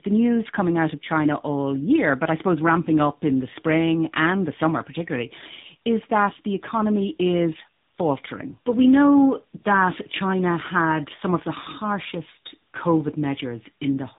the news coming out of China all year, but I suppose ramping up in the spring and the summer particularly, is that the economy is faltering. But we know that China had some of the harshest COVID measures in the whole